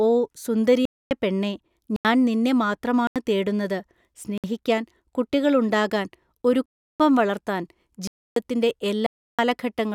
ഓ, സുന്ദരിയായ പെണ്ണേ, ഞാൻ നിന്നെ മാത്രമാണ് തേടുന്നത്, സ്നേഹിക്കാൻ, കുട്ടികൾ ഉണ്ടാകാൻ, ഒരു കുടുംബം വളർത്താൻ, ജീവിതത്തിന്റെ എല്ലാ കാലഘട്ടങ്ങളും